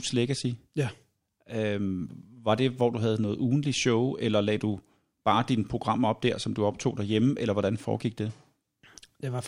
Roots Legacy. Ja. Øh, var det, hvor du havde noget ugenlig show, eller lagde du bare dine programmer op der, som du optog derhjemme, eller hvordan foregik det? Det var